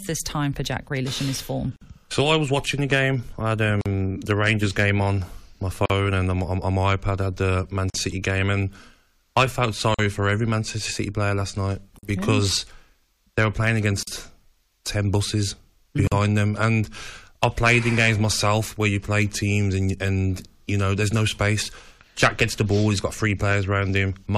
this time for Jack Grealish in his form? So I was watching the game. I had um, the Rangers game on my phone, and on, on, my iPad I had the Man City game, and I felt sorry for every Manchester City player last night because really? they were playing against 10 buses mm-hmm. behind mm -hmm. them. And I've played in games myself where you play teams and and you know there's no space. Jack gets the ball. He's got three players around him.